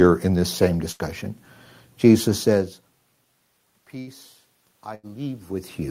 in this same discussion, Jesus says, Peace I leave with you.